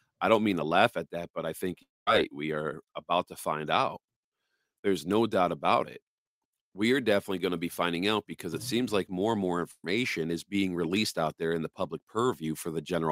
I don't mean to laugh at that, but I think right. We are about to find out. There's no doubt about it. We are definitely going to be finding out because it seems like more and more information is being released out there in the public purview for the general